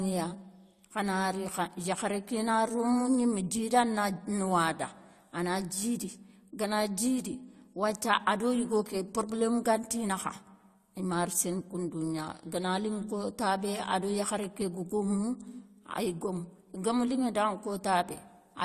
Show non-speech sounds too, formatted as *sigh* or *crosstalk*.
ya. Kha na ri *hesitation* yakharé ké na rémou gnime djida na nowo a da, a na djidi. Ga na djidi, wathia ado yigo ké problème ga nti nakha, i marséne koundou nia. Ga na liŋe kota bé a do yakharé ga gomou, i gome, guéme liŋe danŋe kota bé, a